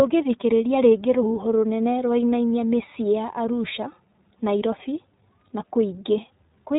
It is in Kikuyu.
Ndũngĩthikĩrĩria ringĩ rũhuho mũnene wainaninia mĩcii ya Arusha, Nairobi na kwingĩ, kwina